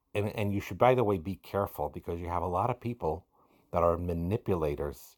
and, and you should, by the way, be careful because you have a lot of people that are manipulators,